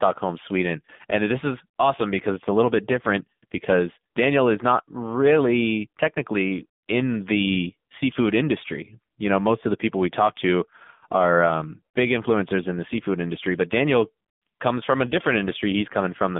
Stockholm, Sweden. And this is awesome because it's a little bit different because Daniel is not really technically in the seafood industry. You know, most of the people we talk to are um, big influencers in the seafood industry, but Daniel comes from a different industry. He's coming from the